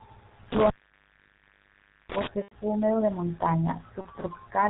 bosques húmedos de montaña subtropicales